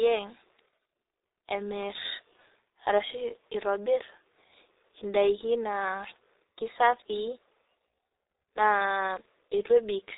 pemir arashu itobir indaiki naa kisafii naa eitu ebik